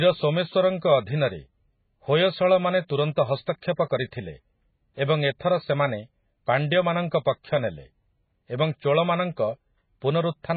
ସୋମେଶ୍ୱରଙ୍କ ଅଧୀନରେ, ହୋୟସଳମାନେ ତୁରନ୍ତ ହସ୍ତକ୍ଷେପ କରିଥିଲେ, ଏବଂ ଏଥର ସେମାନେ ପାଣ୍ଡ୍ୟମାନଙ୍କ ପକ୍ଷ ନେଲେ ଏବଂ ଚୋଳମାନଙ୍କ ପୁନରୁତ୍ଥାନ